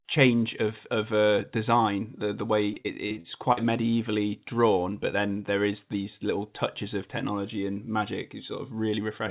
change of of uh, design. The the way it, it's quite medievally drawn, but then there is these little touches of technology and magic. It's sort of really refreshing